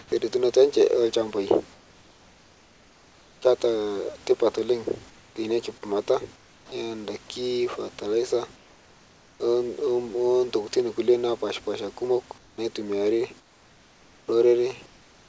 teretinnoto enche tolshambai keata tipat oleng teinia kipimata endaki patalaisa otokitin kule napashpasha kumok naitumiari lorere